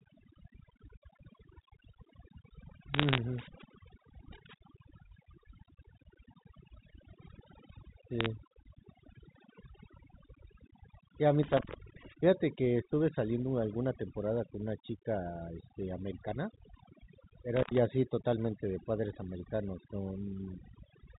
ujú, Sí, sí, a mí Fíjate que estuve saliendo alguna temporada con una chica, este, americana, pero ella sí, totalmente de padres americanos, con...